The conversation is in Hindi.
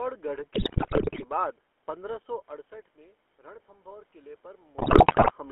चित्तौड़गढ़ के पतन के बाद पंद्रह सौ अड़सठ में रणथंभौर किले पर मुगलों का हमला